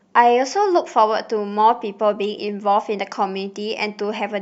I also look forward to more people being involved in the community and to have a